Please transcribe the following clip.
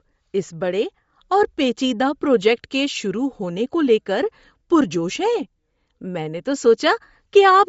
اس بڑے اور پیچیدہ پروجیکٹ کے شروع ہونے کو لے کر پرجوش ہیں؟ میں نے تو سوچا کہ آپ